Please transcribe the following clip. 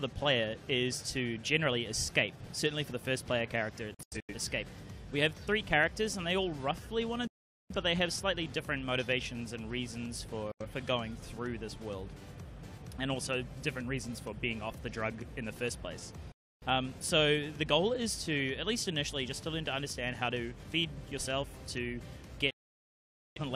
the player is to generally escape. Certainly for the first player character, it's to escape. We have three characters, and they all roughly want to but they have slightly different motivations and reasons for, for going through this world, and also different reasons for being off the drug in the first place. Um, so the goal is to, at least initially, just to learn to understand how to feed yourself, to get isn't